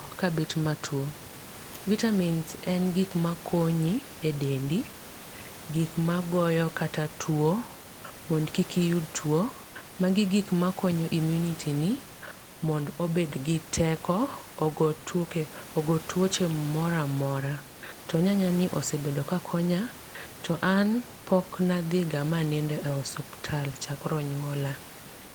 ka abet matuo. Vitamins en gik makonyo e dendi ,gik magoyo kata tuo, mondo kik iyud tuo, magi e gik makonyo immunity ni, mond' obed gi teko, ogo tuoche moro amora. To nyanyani osebedo ka konya, to an pok nadhiga manindo e osuptal chakre ne nyuola.